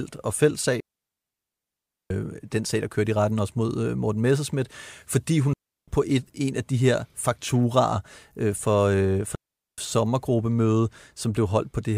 og fældsag. Øh, den sag, der kørte i retten også mod øh, Morten Messerschmidt, fordi hun på et, en af de her fakturaer øh, for, øh, for sommergruppemøde, som blev holdt på det